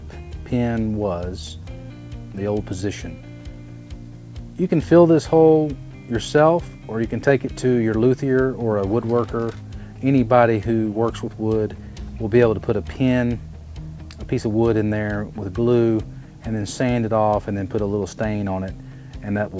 pin was, the old position. You can fill this hole yourself or you can take it to your luthier or a woodworker. Anybody who works with wood will be able to put a pin, a piece of wood in there with glue and then sand it off and then put a little stain on it and that